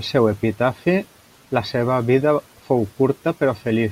seu epitafi la seva vida fou curta, però feliç.